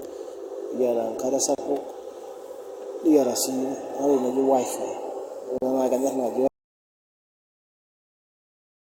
Nikiata enkare sapuk. Nikiata sii enatoki naji wifi teneidimayu naaji